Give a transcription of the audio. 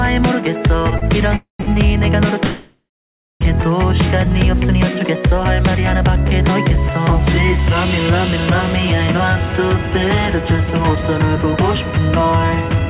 아예 모르겠어 이러니 네 내가 노력해도 시간이 없으니 어쩌겠어 할 말이 하나밖에 더 있겠어 oh, Please love me love me love me I know I'm stupid 어쩔 수 없어 널 보고 싶은 걸